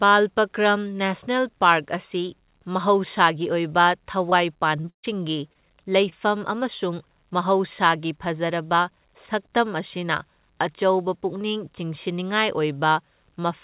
Balpakram national park ꯑꯁꯤ ꯃꯍꯧꯁꯥꯒꯤ ꯑꯣꯏꯕ ꯊꯋꯥꯏ ꯄꯥꯟꯕꯁꯤꯡꯒꯤ ꯂꯩꯐꯝ ꯑꯃꯁꯨꯡ ꯃꯍꯧꯁꯥꯒꯤ ꯐꯖꯔꯕ ꯁꯛꯇꯝ ꯑꯁꯤꯅ ꯑꯆꯧꯕ ꯄꯨꯛꯅꯤꯡ ꯆꯤꯡꯁꯤꯟꯅꯤꯡꯉꯥꯏ ꯑꯣꯏꯕ ꯃꯐꯝ